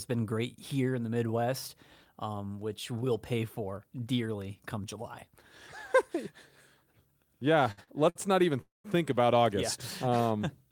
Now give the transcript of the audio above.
been great here in the Midwest, um, which we'll pay for dearly come July. yeah, let's not even think about August. Yeah. Um,